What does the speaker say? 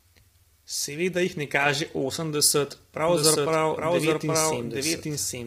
Seveda jih ne kaže osemdeset, pravzaprav devetinsedemdeset.